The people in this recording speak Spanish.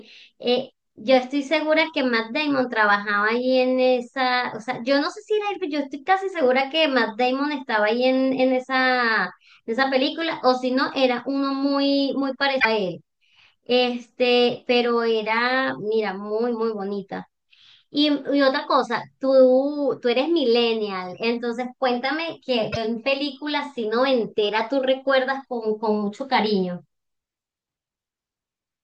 eh, yo estoy segura que Matt Damon trabajaba ahí en esa, o sea, yo no sé si era él, pero yo estoy casi segura que Matt Damon estaba ahí en, en esa, en esa película, o si no, era uno muy, muy parecido a él. Este, pero era, mira, muy, muy bonita. Y, y otra cosa, tú, tú eres millennial, entonces cuéntame que, en películas si noventera tú recuerdas con, con mucho cariño.